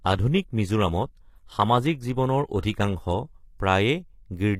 আধুনিক মিজোৰামত, সামাজিক জীৱনৰ অধিকাংশ প্ৰায়ে